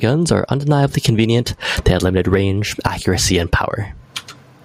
handguns are undeniably convenient, they had limited range, accuracy and power.